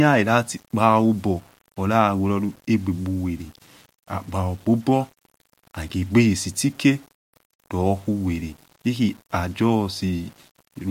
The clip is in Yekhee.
mela ulati kpaobor hulalagweli egbegbuuwele akpaegbebor haghiegbe lesi itsoke lohi egbe gbu wele hokhi ha justi